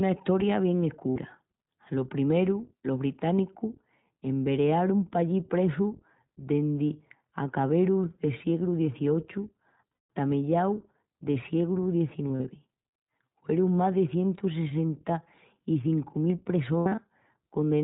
estoria bien escura. Alo primeru los británicos enverearun pallí presus dendi acaberus del siegru XVIII hata meyaus del siegru XIX? Huerun más de cientu sessenta-i-cincu mil pressonas condenás